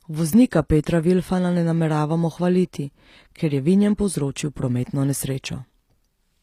Voznika Petra Vilfana ne nameravamo hvaliti, ker je vinjen povzročil prometno nesrečo.